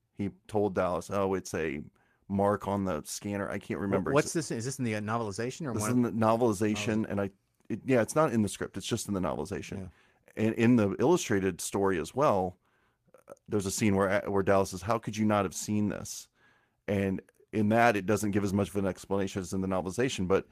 He told Dallas, "Oh, it's a mark on the scanner. I can't remember. What's this? Is this in the uh, novelization or this one? Is in the novelization, oh. and I, it, yeah, it's not in the script. It's just in the novelization, yeah. and in the illustrated story as well there's a scene where where Dallas says, "How could you not have seen this?" And in that, it doesn't give as much of an explanation as in the novelization, but